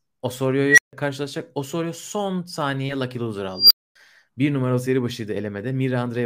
Osorio'ya karşılaşacak. Osorio son saniye Lucky Loser aldı. Bir numaralı seri başıydı elemede. Mira Andreeva'ya